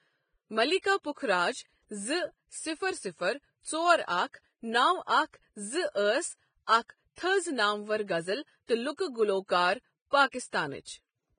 مَلیٖکا پُکھراج زٕ صفر صفر ژور اکھ نَو اکھ زٕ أس اَکھ تٕھز نامور غزل تہٕ لُکہٕ گلوٗکار پٲکِستانٕچ۔